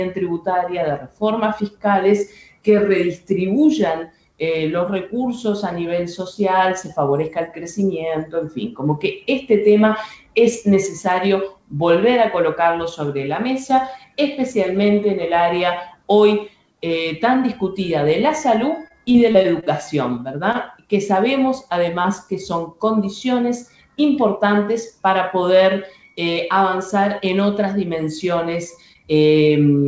tributaria, de reformas fiscales que redistribuyan eh, los recursos a nivel social, se favorezca el crecimiento, en fin, como que este tema es necesario volver a colocarlo sobre la mesa, especialmente en el área hoy eh, tan discutida de la salud y de la educación, ¿verdad? Que sabemos además que son condiciones importantes para poder eh, avanzar en otras dimensiones Em,